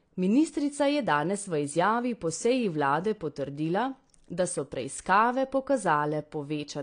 Ministrica je danes v izjavi po seji vlade potrdila, da so preiskave pokazale povečano